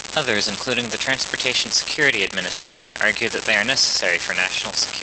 Others, including the Transportation Security Administration, argue that they are necessary for national security.